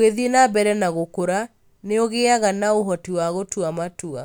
ũgĩthĩe na mbere na gũkũra, nĩ ũgĩaga na ũhoti wa gũtua matua.